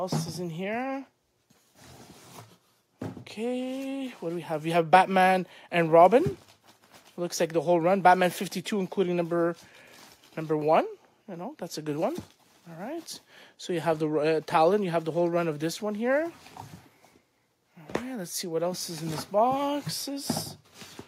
else is in here? Okay, what do we have? We have Batman and Robin. Looks like the whole run. Batman 52, including number number one. You know, that's a good one. All right. So you have the uh, Talon, you have the whole run of this one here. All right, let's see what else is in this boxes.